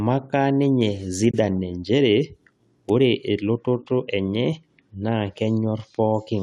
Eimaka ninye Zidane njere ore elototo enye naa kenyor pooking'ae